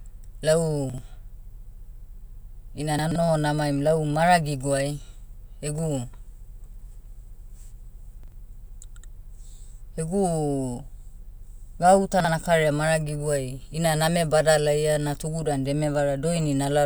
lau, ina nanoho namaim lau maragiguai, egu- egu, gauta nakaraia maragiguai, ina name bada laia natugu dan deme vara doini na